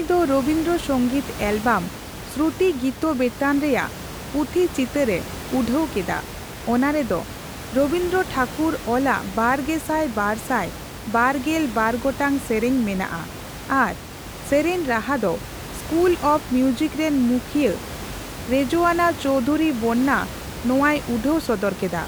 ᱫᱚ ᱨᱚᱵᱤᱱᱫᱽᱨᱚ ᱥᱚᱝᱜᱤᱛ ᱮᱞᱵᱟᱢ 'ᱥᱨᱩᱛᱤ ᱜᱤᱛᱵᱤᱛᱟᱱ ᱨᱮᱭᱟᱜ' ᱯᱩᱛᱷᱤ ᱪᱤᱛᱟᱹᱨ ᱮ ᱩᱰᱷᱟᱹᱣ ᱠᱮᱫᱟ ᱚᱱᱟ ᱨᱮᱫᱚ ᱨᱚᱵᱤᱱᱫᱽᱨᱚ ᱴᱷᱟᱠᱩᱨ ᱚᱞᱟᱜ ᱵᱟᱨᱜᱮᱥᱟᱭ ᱵᱟᱨᱥᱟᱭ ᱵᱟᱨᱜᱮᱞ ᱵᱟᱨ ᱜᱚᱴᱟᱝ ᱥᱮᱨᱮᱧ ᱢᱮᱱᱟᱜᱼᱟ ᱟᱨ ᱥᱮᱨᱮᱧ ᱨᱟᱦᱟ ᱫᱚ ᱥᱠᱩᱞ ᱚᱯ ᱢᱤᱭᱩᱡᱤᱠ ᱨᱮᱱ ᱢᱩᱠᱷᱤᱭᱟᱹ ᱨᱮᱡᱳᱭᱟᱱᱟ ᱪᱳᱣᱫᱷᱚᱨᱤ ᱵᱚᱱᱱᱟ ᱱᱚᱣᱟᱭ ᱩᱰᱷᱟᱹᱣ ᱥᱚᱫᱚᱨ ᱠᱮᱫᱟ